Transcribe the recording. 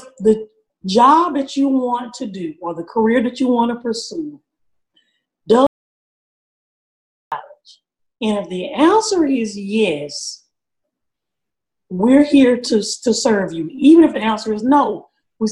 the job that you want to do or the career that you want to pursue, does college? And if the answer is yes, we're here to, to serve you. Even if the answer is no, we